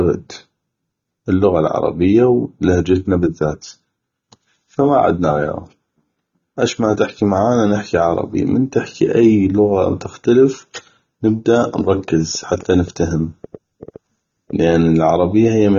ابد اللغة العربية ولهجتنا بالذات فما عدنا غيغه اش ما تحكي معانا نحكي عربي من تحكي غيغ لغة تختلف نبدا نركز لان العربية